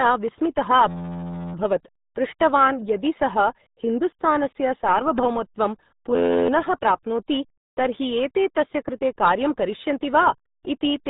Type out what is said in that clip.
विस्मितः अभवत्, पृष्टवान् यदि सः हिन्दुस्तानस्य सार्वभौमत्वं पुनः प्राप्नोति तर्हि एते तस्य कृते कार्यं करिष्यन्ति वा इति,